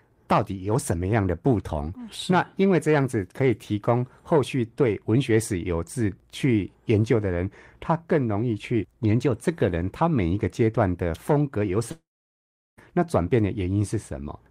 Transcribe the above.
到底有什么样的不同？那因为这样子可以提供后续对文学史有志去研究的人，他更容易去研究这个人他每一个阶段的风格有什那转变的原因是什么？